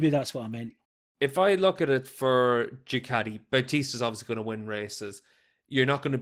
that's what I meant. If I look at it for Ducati, Bautista's obviously going to win races. You're not going to